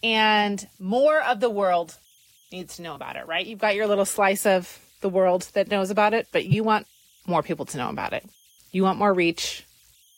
And more of the world needs to know about it, right? You've got your little slice of the world that knows about it, but you want more people to know about it. You want more reach,